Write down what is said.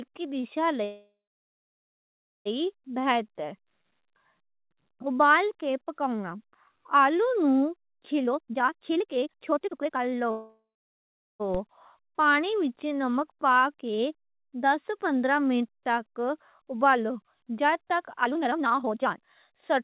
ہلکی ڈش لئی بہتر۔ ابال کے پکونا آلو چھلو جاں چھل کے چھوٹے ٹکرے۔ پانی وچ نمک پا کے دس پندرہ منٹ تک ابالو جدوں تک آلو نرم نہ ہون۔ تے